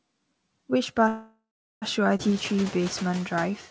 which bus should I T three Basement Drive